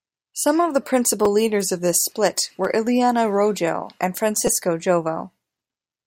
Some of the principal leaders of this split were Ileana Rogel and Francisco Jovel.